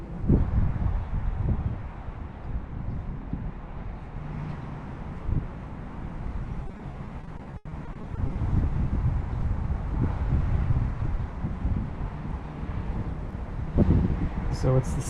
So it's the